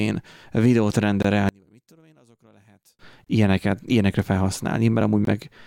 én, videót renderelni, vagy mit tudom én, azokra lehet ilyeneket, ilyenekre felhasználni, mert amúgy meg